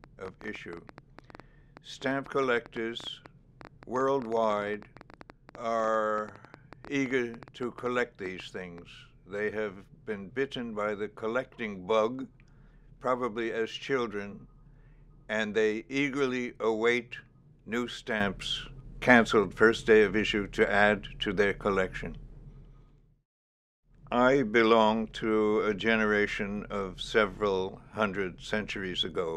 of issue. Stamp collectors worldwide are eager to collect these things. They have been bitten by the collecting bug, probably as children, and they eagerly await new stamps cancelled first day of issue to add to their collection. I belong to a generation of several hundred centuries ago